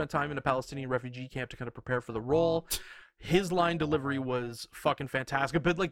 time in a Palestinian refugee camp to kind of prepare for the role. His line delivery was fucking fantastic. But like